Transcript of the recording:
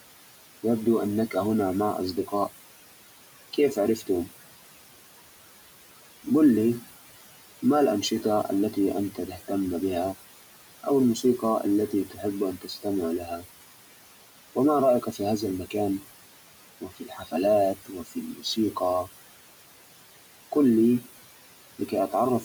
إيش جابك هنا اليوم؟ أحب أتعرف على الناس، وأسمع قصصهم. كل واحد دايم عنده شي مميز. أنت من هنا، ولا جاي من مكان ثاني؟ ترا الجو